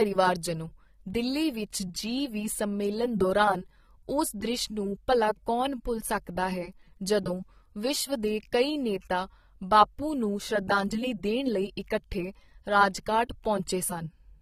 ਪਰਿਵਾਰਜਨੋ, ਦਿੱਲੀ ਵਿੱਚ ਜੀ ਵੀਹ ਸੰਮੇਲਨ ਦੌਰਾਨ ਉਸ ਦ੍ਰਿਸ਼ ਨੂੰ ਭਲਾ ਕੌਣ ਭੁੱਲ ਸਕਦਾ ਹੈ, ਜਦੋਂ ਵਿਸ਼ਵ ਦੇ ਕਈ ਨੇਤਾ ਬਾਪੂ ਨੂੰ ਸ਼ਰਧਾਂਜਲੀ ਦੇਣ ਲਈ ਇਕੱਠੇ ਰਾਜਘਾਟ ਪਹੁੰਚੇ ਸਨ।